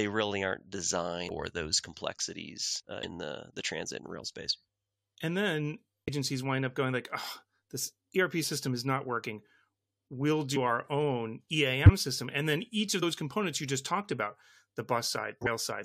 really aren't designed for those complexities uh, in the the transit and rail space. And then agencies wind up going like, oh, this ERP system is not working. We'll do our own EAM system. And then each of those components you just talked about, the bus side, rail side,